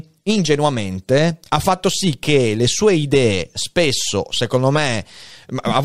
ingenuamente ha fatto sì che le sue idee, spesso, secondo me, a